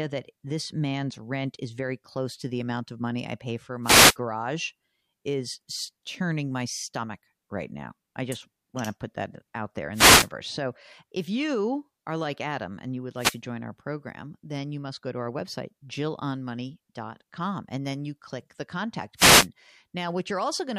that this man's rent is very close to the amount of money I pay for my garage is churning my stomach right now. I just want to put that out there in the universe. So if you are like Adam and you would like to join our program, then you must go to our website, jillonmoney.com, and then you click the contact button. Now, what you're also going